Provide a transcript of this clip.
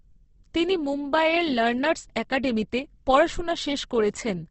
তিনি মুম্বাইয়ের লার্নার্স একাডেমিতে পড়াশোনা শেষ করেছেন।